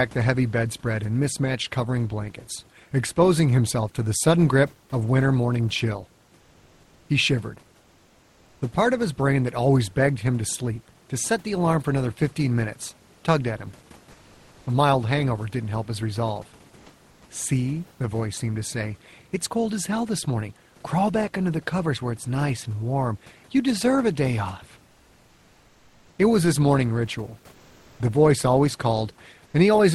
the heavy bedspread and mismatched covering blankets, exposing himself to the sudden grip of winter morning chill. He shivered. The part of his brain that always begged him to sleep, to set the alarm for another 15 minutes, tugged at him. A mild hangover didn't help his resolve. See, the voice seemed to say, it's cold as hell this morning. Crawl back under the covers where it's nice and warm. You deserve a day off. It was his morning ritual. The voice always called, and he always